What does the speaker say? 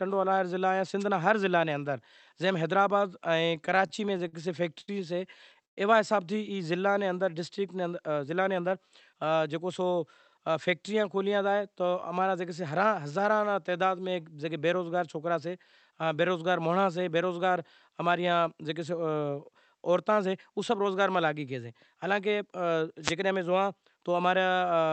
مہانگوئی سئے، بھت رے ودہ میں ودہ ترن دیگیں کھائیسیں پر آگرلاں رو کرایو ستر اسی نوے ہزار روپیا کرایو تھئی زاشے، گریب مانڑاں ویچارا چھاں تے بوجھ کرے، تو اماری کوشش ای لاگل پڑی سئے کہ کھاس کرے امیں تھوڑی تبدیلی